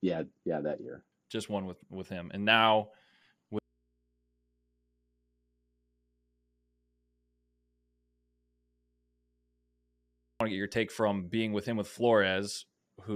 Yeah, yeah, that year. Just one with with him, and now with want to get your take from being with him with Flores,